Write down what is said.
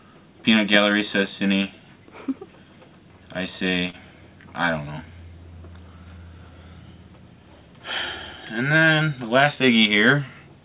Peanut Gallery says Cine. I say, I don't know. And then the last Iggy here